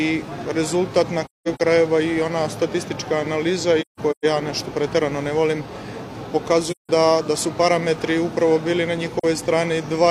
rezultat na kraju krajeva i ona statistička analiza, iako je ja nešto preterano ne volim, pokazuje da, da su parametri upravo bili na njihovoj strani dva